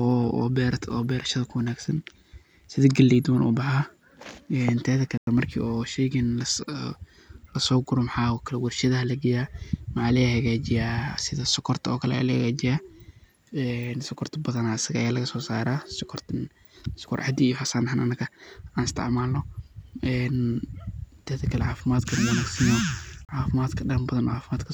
oo beertarsha kuwangsan sibkaleyta ayu ubaxaa ee tetha Kali marki oo sheeygan lasokoroh waxakorah warsheet ayalageeyah waxalga hajeeyah sibsokkorta oo Kali Aya laga hajeeyah sookaorta bathana Aya laga sossarah soorkor cadeey Aya dahnah anaga aa isticmalnoh ee tetha Kali cafimdka wuu uwanagsanyhahay danga cafimdkaa